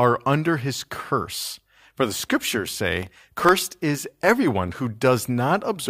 are under his curse for the scriptures say, Cursed is everyone who does not observe